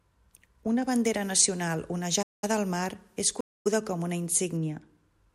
Una bandera nacional onejada al mar és coneguda com una insígnia.